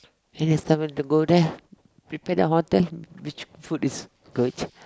then next time want to go there prepare the hotel which food is good